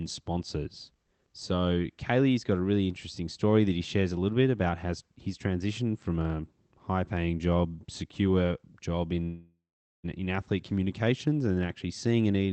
sponsors. So, Kaylee's got a really interesting story that he shares a little bit about has his transition from a high paying job, secure job in, in athlete communications, and then actually seeing a need